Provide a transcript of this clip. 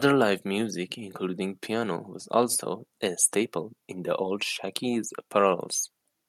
Other live music, including piano, was also a staple in the old Shakey's parlors.